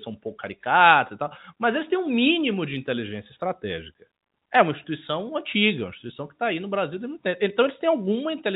são um pouco caricatas e tal, mas eles têm um mínimo de inteligência estratégica. É uma instituição antiga, uma instituição que está aí no Brasil desde muito tempo. Então, eles têm alguma